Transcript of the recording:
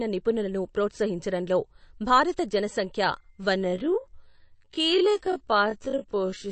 నిపుణులను ప్రోత్సహించడంలో భారత జనసంఖ్యా వనరు కీలక పాత్ర